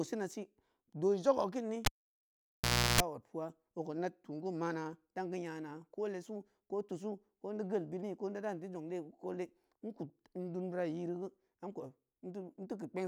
dasinasi do i jogo keini pa od puwa okoh ida tu’un kein mana dan kein nyana ko lesu ko tusu ko in teu geul bili’i ko ida dan teu zpng de geu koole in kud dunbeurai iri geu am koh inteu in teu keu kpepng